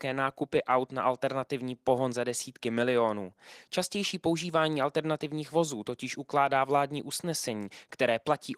nákupy aut na alternativní pohon za desítky milionů. Častější používání alternativních vozů totiž ukládá vládní usnesení, které platí